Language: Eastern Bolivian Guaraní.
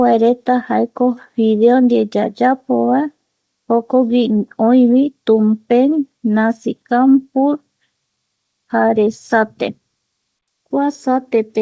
kuaereta jaeko fideos ndie yayapo va, jokogui oivi tumpen nacicamuo jare satékua satepe